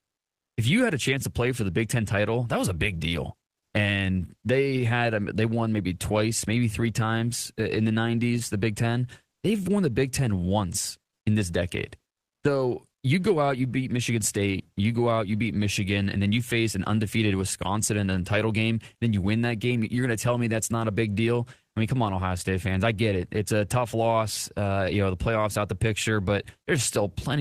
if you had a chance to play for the Big Ten title, that was a big deal. And they had um, they won maybe twice, maybe three times in the 90s. The Big Ten they've won the Big Ten once in this decade. So you go out, you beat Michigan State, you go out, you beat Michigan, and then you face an undefeated Wisconsin in the title game. Then you win that game. You're going to tell me that's not a big deal? I mean, come on, Ohio State fans. I get it. It's a tough loss. Uh, you know, the playoffs out the picture, but there's still plenty